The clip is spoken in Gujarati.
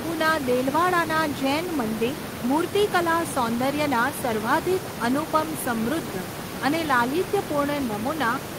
આબુના દેલવાડાના જૈન મંદર મૂર્તિકલા સૌન્દર્યના સર્વાધિક અનુપમ સમૃદ્ધ અને લાલિત્યપૂર્ણ નમૂના